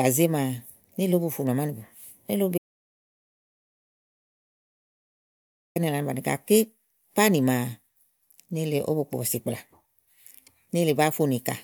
gàzé maa nélèe ówó bo funù amánìbo nélèe ówó be nélèe ówó ba bàni gàké pánì maa nélèe owo bo kpo bɔ̀sìkplà, nélèe bàáa funù ìkà